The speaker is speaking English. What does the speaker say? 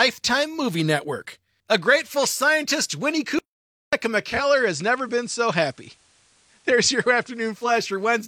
Lifetime Movie Network. A grateful scientist, Winnie Cooper, Danica McKellar has never been so happy. There's your afternoon flash for Wednesday.